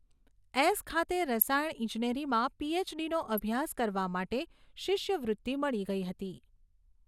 S ખાતે રસાયણ ઇજનેરીમાં પીએચડીનો અભ્યાસ કરવા માટે શિષ્યવૃત્તિ મળી ગઈ હતી.